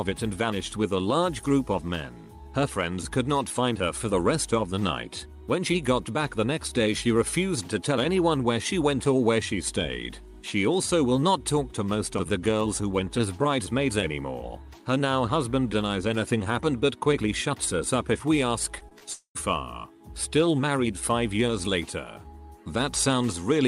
of it and vanished with a large group of men. Her friends could not find her for the rest of the night. When she got back the next day she refused to tell anyone where she went or where she stayed. She also will not talk to most of the girls who went as bridesmaids anymore. Her now husband denies anything happened but quickly shuts us up if we ask. far, still married 5 years later. That sounds really